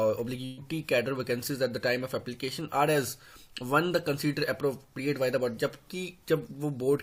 UT cadre vacancies at the time of application are as one the consider appropriate by the board जबकि जब वो board